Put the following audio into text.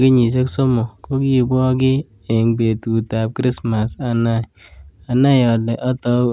kenyishek. somok kokiibwo kiy eng betut ab krismas anai ale atou